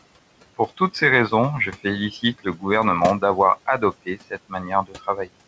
Pour toutes ces raisons, je félicite le Gouvernement d’avoir adopté cette manière de travailler.